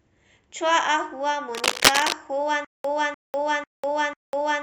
Chua Ah Huwa Monica Ho Wan